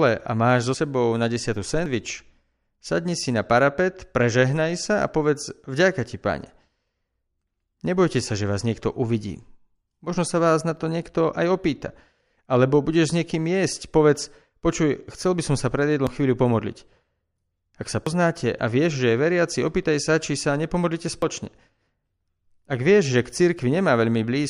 a máš so sebou na desiatu sendvič, sadni si na parapet, prežehnaj sa a povedz vďaka ti, pane. Nebojte sa, že vás niekto uvidí. Možno sa vás na to niekto aj opýta. Alebo budeš s niekým jesť, povedz, počuj, chcel by som sa pred jedlom chvíľu pomodliť. Ak sa poznáte a vieš, že je veriaci, opýtaj sa, či sa nepomodlite spoločne. Ak vieš, že k cirkvi nemá veľmi blízko,